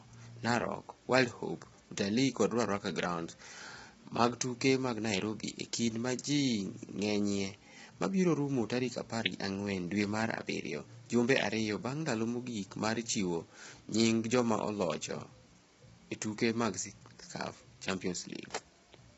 (Narok, World Hope, Utalii kod Ruaraka Grounds) mag tuke mag Nairobi e kinde ma ji ng'enyie ma biro rumo tarik apar gi ang'wen dwe mar abiriyo, jumbe ariyo bang' ndalo mogik mar chiwo nying joma olocho e tuke mag CAF (Champions League).